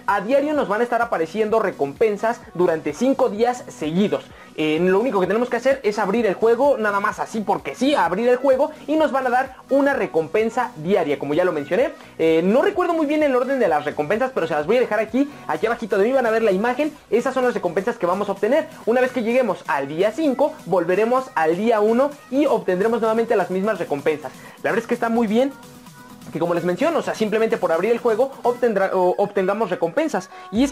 A diario nos van a estar apareciendo recompensas durante 5 días seguidos. Eh, lo único que tenemos que hacer es abrir el juego, nada más así porque sí, abrir el juego y nos van a dar una recompensa diaria, como ya lo mencioné. Eh, no recuerdo muy bien el orden de las recompensas, pero se las voy a dejar aquí, aquí abajo de mí, van a ver la imagen, esas son las recompensas que vamos a obtener. Una vez que lleguemos al día 5, volveremos al día 1 y obtendremos nuevamente las mismas recompensas. La verdad es que está muy bien, que como les menciono, o sea, simplemente por abrir el juego obtendrá, o, obtengamos recompensas. Y es